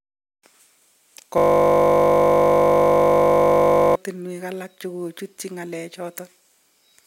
emotinwek alak chekochutyi ngalek choton